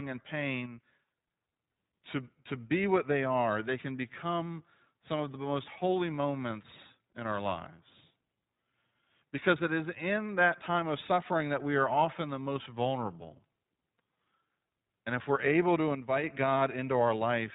and pain to, to be what they are, they can become some of the most holy moments in our lives. Because it is in that time of suffering that we are often the most vulnerable. And if we're able to invite God into our life,